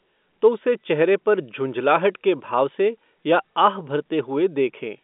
तो उसे चेहरे पर झुंझलाहट के भाव से या आह भरते हुए देखें।